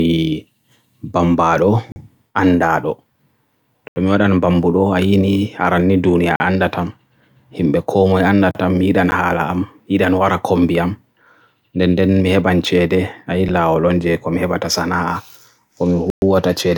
sabu muusik kuɓɗi gite e hoore ɓurnde. Muusik waawi hesɗitde yimɓe, tee e jamma e belɗum, ɓe waawi hokkude wuro e no ɓuri ndimon. Ko muusikiyo moƴƴi, ɓe heɓi laawol jeyaaɗo